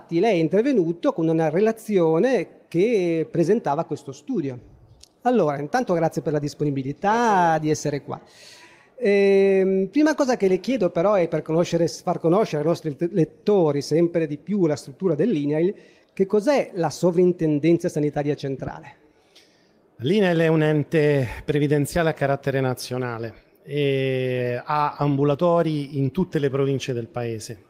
lei intervenuto con una relazione che presentava questo studio. Allora, intanto grazie per la disponibilità di essere qua. Eh, prima cosa che le chiedo però è per conoscere, far conoscere ai nostri lettori sempre di più la struttura dell'INEIL, che cos'è la sovrintendenza sanitaria centrale? L'INEIL è un ente previdenziale a carattere nazionale, eh, ha ambulatori in tutte le province del paese,